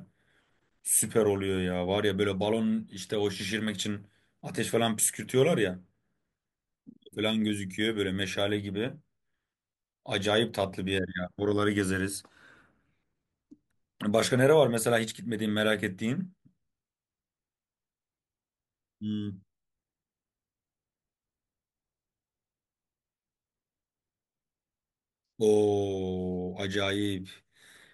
süper oluyor ya. Var ya böyle balon işte o şişirmek için ateş falan püskürtüyorlar ya. Falan gözüküyor böyle meşale gibi. Acayip tatlı bir yer ya. Oraları gezeriz. Başka nere var mesela hiç gitmediğin merak ettiğin? Hmm. Oo acayip.